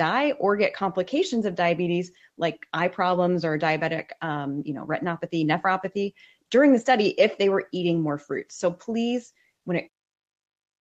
die or get complications of diabetes like eye problems or diabetic, um, you know, retinopathy, nephropathy during the study if they were eating more fruit. So please, when it comes to diabetes,